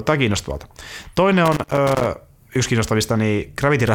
Vaikuttaa kiinnostavalta. Toinen on ö, yksi kiinnostavista, niin Gravity Rush